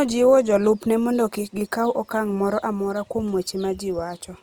Nojiwo jolupne mondo kik gikaw okang' moro amora kuom weche ma ji wacho.